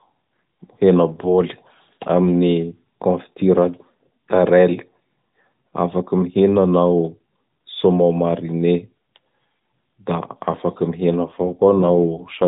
henabôly amin'ny Confitira Tarely, afaky mihina anao Somon Mariné, da afaky mihina avao koa anao